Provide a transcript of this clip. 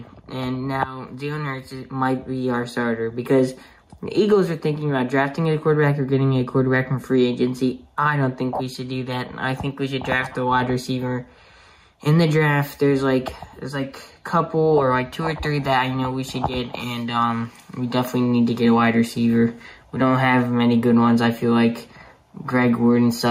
And now Jalen Hurts might be our starter because the Eagles are thinking about drafting a quarterback or getting a quarterback from free agency. I don't think we should do that. I think we should draft a wide receiver. In the draft, there's like there's like a couple or like two or three that I know we should get, and um, we definitely need to get a wide receiver. We don't have many good ones. I feel like Greg Ward and stuff.